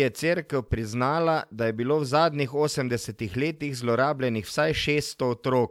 je cerkev priznala, da je bilo v zadnjih osemdesetih letih zlorabljenih vsaj šeststo otrok.